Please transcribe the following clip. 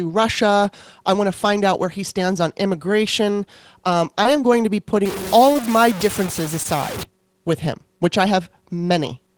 Russia. I want to find out where he stands on immigration. Um, I am going to be putting all of my differences aside with him, which I have many.